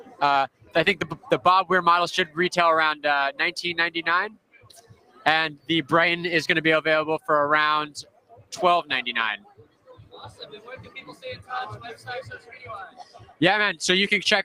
Uh, I think the, the Bob Weir model should retail around $19.99, uh, and the Brighton is going to be available for around $12.99 awesome. And where can people stay in touch, website, social media wise? Yeah, man. So you can check